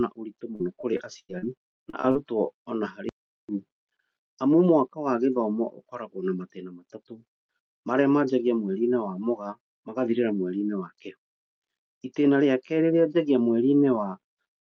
na ũritũ mũĩngĩ kũrĩ aciari na arutwo ona harĩ amu mwaka wa gĩthoma ũkoragwo na matĩna matatũ, marĩa manjagia mweri wa mũgaa, magathirĩra mweri wa kĩro. Ĩtĩna rĩa kerĩ rĩanjagia mweri-inĩ wa